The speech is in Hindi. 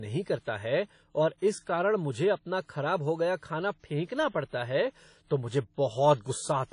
नहीं करता है और इस कारण मुझे अपना खराब हो गया खाना फेंकना पड़ता है तो मुझे बहुत गुस्सा आता